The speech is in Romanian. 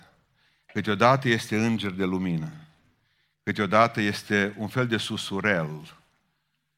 Câteodată este înger de lumină. Câteodată este un fel de susurel.